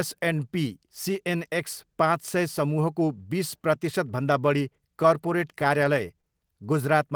S and P CNX पाँच सय समूहको बिस प्रतिशतभन्दा बढी कर्पोरेट कार्यालय गुजरातमा